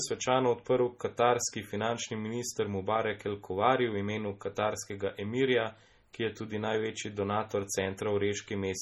svečano odprl katarski finančni minister Mubarek El Kuvari v imenu katarskega emirja, ki je tudi največji donator centra v reški